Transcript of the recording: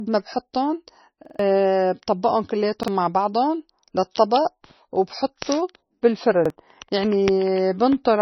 ما بحطّن بطبّقن كلّياتُن مع بعضُن للطبق وبحطو بالفرِن يعني بنطر